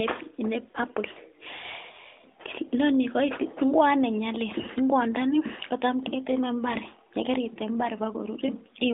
ne purple kwot ne nyalil kwondoni kotam keteme eng imbar yekeritem eng mbar ipkorur